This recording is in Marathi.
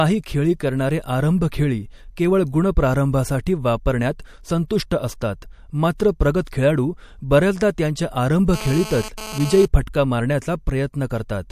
काही खेळी करणारे आरंभखेळी केवळ गुण प्रारंभासाठी वापरण्यात संतुष्ट असतात, मात्र प्रगत खेळाडू बर्याचदा त्यांच्या आरंभखेळीतच विजयी फटका मारण्याचा प्रयत्न करतात.